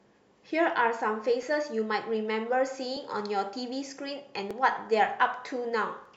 here are some faces you might remember seeing on your T V screen and what they're up to now